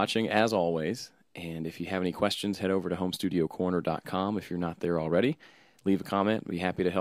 watching as always. And if you have any questions, head over to homestudiocorner.com if you're not there already. Leave a comment, be happy to help